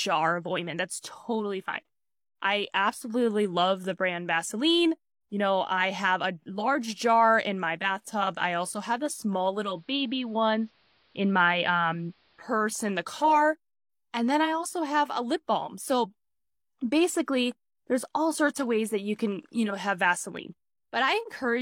jar of ointment. That's totally fine. I absolutely love the brand Vaseline. You know, I have a large jar in my bathtub. I also have the small little baby ones in my um, purse in the car. And then I also have a lip balm. So basically, there's all sorts of ways that you can, you know, have Vaseline. But I encourage